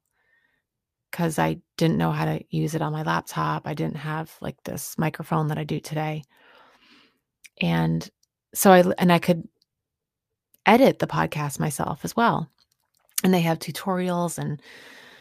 because I didn't know how to use it on my laptop. I didn't have like this microphone that I do today. And so I, and I could edit the podcast myself as well. And they have tutorials and